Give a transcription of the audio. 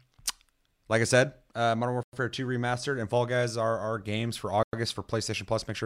like I said, uh, Modern Warfare 2 Remastered and Fall Guys are our games for August for PlayStation Plus. Make sure